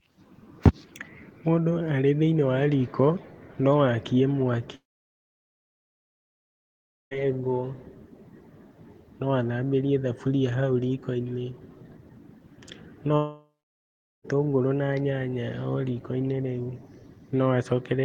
Mũndũ arĩ thĩinĩ wa riko, noakie mwaki, ngũ, noathambĩrie thaburia hau riiko-ini, gĩtũngũrũ na nyanya o riiko-inĩ rĩu, noacokererie